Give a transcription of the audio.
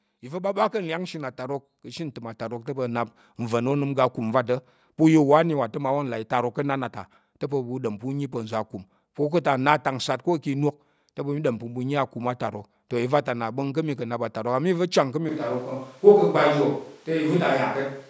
i va̱ ɓa ká̱ nlyanshin atarok ka̱ ashe ntəm atarok te nva̱n onəm oga akum va ta̱ u ya u wani wa ta̱ mmawo ka̱ là itarok ka̱ na nna ta, ta̱ pa̱ ɓu ɗom pa̱ u yi pa̱ ka̱ nza̱ akum ko ka̱ atal nna atak nsat ko ka̱ atak inok te ɓu ɗom pa̱ u yi akum atarok toh iva ta nna gɓa̱ng ka̱ mi ka̱ nnap atarok amma iva̱ chang ko ka̱ gbai jiwo te iva̱ ta ya ka̱t